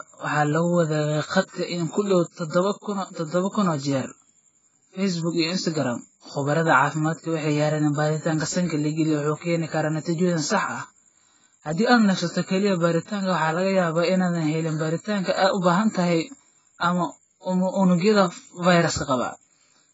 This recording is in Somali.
lagu wadaagay khadka in ku dhow 7,000 jeer Facebook iyo Instagram. Khubarada caafimaadku waxay yiraahdeen, baaritaanka sanka la geliyo wuxuu keeni karaa natiijooyin sax ah. Haddii aad neefsato oo kaliya baaritaanka, waxaa laga yaabaa inaadan helin baaritaanka aad u baahan tahay ama unugyada fayraska qaba.